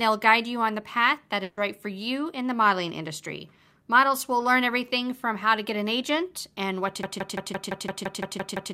they'll guide you on the path that is right for you in the modeling industry. Models will learn everything from how to get an agent and what to